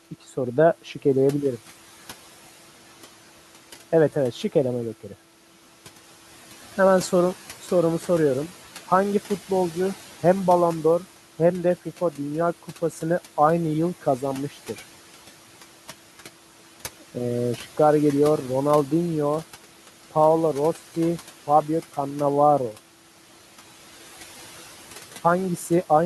2 soruda şık eleyebilirim. Evet evet şık eleme Joker'i. Hemen sorum, sorumu soruyorum. Hangi futbolcu hem Ballon d'Or hem de FIFA Dünya Kupası'nı aynı yıl kazanmıştır? Eee şıklar geliyor. Ronaldinho, Paolo Rossi, Fabio Cannavaro. Hangisi aynı